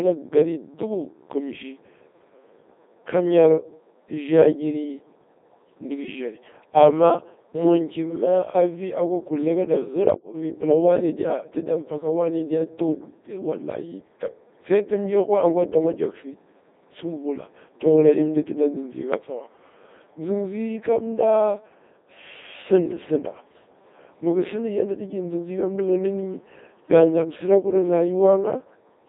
pila garid duku kimshi kamyar shagiri mdiki shari ama mwonki ma afi akwa kulle kada yira akwa pila wane diya tidam pa kawane diya to wallahi tap sai ti mji kwa anguwa damwo jassi sin mbula to yini tsadi mdinati ndan nzizi ka tsawa nzinzi kam mda sind sinda migi sindi yanda tigin nzizi kamdiyini gangam msirakurur rayuwanga